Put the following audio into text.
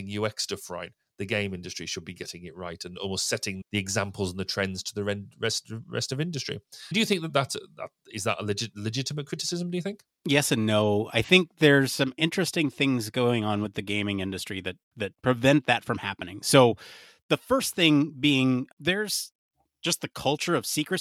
UX stuff right, the game industry should be getting it right and almost setting the examples and the trends to the rest rest of industry. Do you think that that is that a legit, legitimate criticism? Do you think? Yes and no. I think there's some interesting things going on with the gaming industry that that prevent that from happening. So. The first thing being there's just the culture of secrecy